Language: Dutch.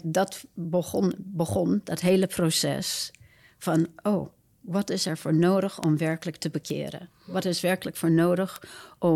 dat begon, begon, dat hele proces van, oh, wat is er voor nodig om werkelijk te bekeren? Wat is werkelijk voor nodig om